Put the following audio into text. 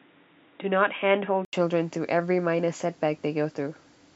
do not handhold children through every minor setback they go through